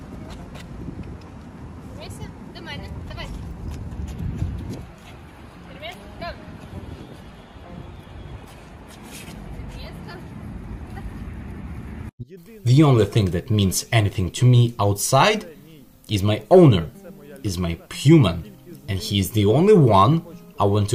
The only thing that means anything to me outside is my owner, is my human, and he is the only one I want to